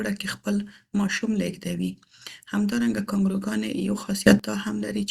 کې خپل ماشوم لیږدوي. همدارنګه کانګروګانې یو خاصیت دا هم لري